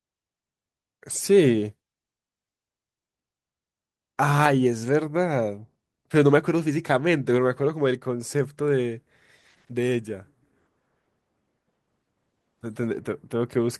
Sí. Ay, es verdad. Pero no me acuerdo físicamente, pero me acuerdo como del concepto de, de ella. Te- te- te- Tengo que